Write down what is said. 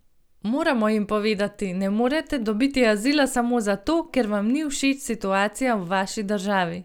Moramo jim povedati: 'Ne morete dobiti azila samo zato, ker vam ni všeč situacija v vaši državi'.